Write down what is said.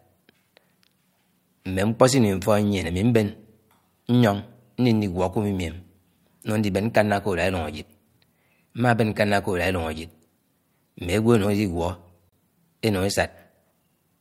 mmẽ m̃kpo sinũng, ifõon nyien, ami mbẽn nyon nm̃áigúo ke ùmimiem ming níbén nkáña ke úrúa ilúng ajide mma bén nkáná ké ùrúa ilúng ajid, mme ánwọ énúng eli guọ énũng ésad